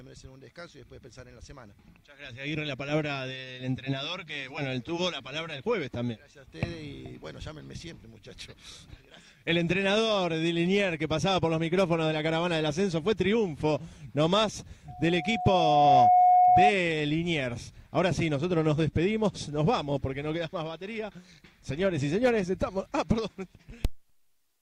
merecen un descanso y después pensar en la semana. Muchas gracias, Aguirre, la palabra del entrenador que, bueno, él tuvo la palabra el jueves también. Gracias a ustedes y, bueno, llámenme siempre, muchachos. El entrenador de Linier que pasaba por los micrófonos de la caravana del ascenso fue triunfo nomás del equipo de Liniers. Ahora sí, nosotros nos despedimos, nos vamos porque no queda más batería. Señores y señores, estamos... Ah, perdón.